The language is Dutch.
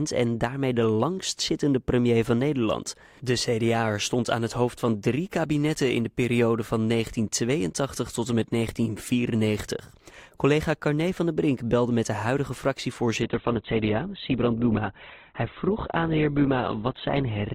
en daarmee de langstzittende premier van Nederland. De CDA'er stond aan het hoofd van drie kabinetten in de periode van 1982 tot en met 1994. Collega Carné van der Brink belde met de huidige fractievoorzitter van het CDA, Sibrand Buma. Hij vroeg aan de heer Buma wat zijn